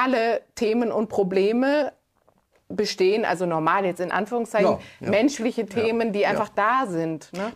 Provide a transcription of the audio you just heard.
normale Themen und Probleme bestehen, also normal jetzt in Anführungszeichen, ja, ja, menschliche Themen, ja, die einfach da sind. Ne?